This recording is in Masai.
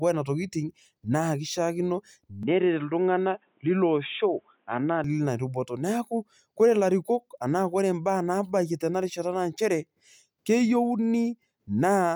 ore nena tokitin, na kishaakino neret iltungana llilo osho anaa lina luboto. neeku ore larikok enaa ore baa naabayie tena rishata naa nchere, keyieuni naa